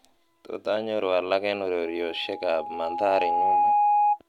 tot anyoru alak en ureryosiek ab mandahri nyuma